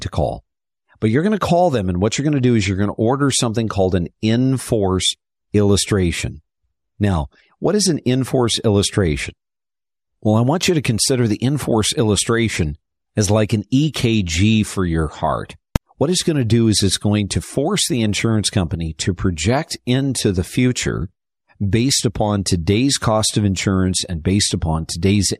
to call. But you're going to call them, and what you're going to do is you're going to order something called an in force illustration. Now, what is an in force illustration? Well, I want you to consider the in force illustration as like an EKG for your heart. What it's going to do is it's going to force the insurance company to project into the future based upon today's cost of insurance and based upon today's